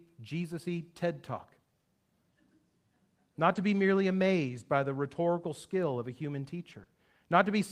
Jesus y TED talk, not to be merely amazed by the rhetorical skill of a human teacher not to be